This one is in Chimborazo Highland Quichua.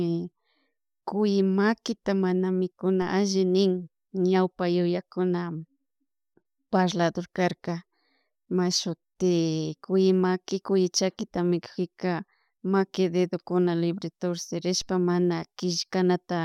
kuy makita mana mikuna allinin ñawpa yayakuna parlador karka mashutik kuy maki kuy chakita mikuika maki dedokuna libre torsirishpa mana kishkanata